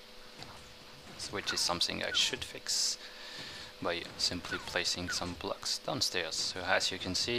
which is something I should fix by simply placing some blocks downstairs. So as you can see,